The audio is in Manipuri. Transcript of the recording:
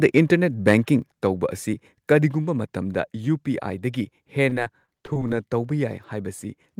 ꯏꯟꯇꯔꯅꯦꯠ ꯕꯦꯡꯀꯤꯡ ꯇꯧꯕ ꯑꯁꯤ ꯀꯔꯤꯒꯨꯝꯕ ꯃꯇꯝꯗ ꯌꯨ. ꯄꯤ. ꯑꯥꯏ. ꯗꯒꯤ ꯍꯦꯟꯅ ꯊꯨꯅ ꯇꯧꯕ ꯌꯥꯏ ꯍꯥꯏꯕꯁꯤ